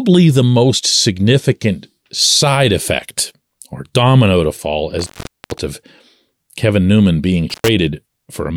the most significant side effect or domino to fall as of Kevin Newman being traded for a